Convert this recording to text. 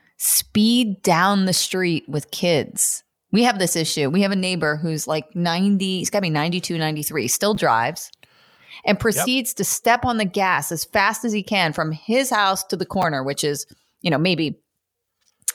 speed down the street with kids. We have this issue. We have a neighbor who's like 90, he's got to be 92, 93, still drives and proceeds yep. to step on the gas as fast as he can from his house to the corner, which is, you know, maybe